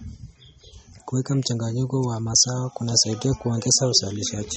Kuweka mchanganyiko wa mazao kunasaidia kuongeza uzalishaji.